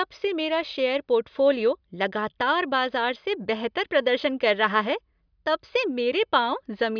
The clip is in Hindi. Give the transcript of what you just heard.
से मेरा शेयर पोर्टफोलियो लगातार बाज़ार से बेहतर प्रदर्शन कर रहा है तबसे मेरे पाँव ज़मीन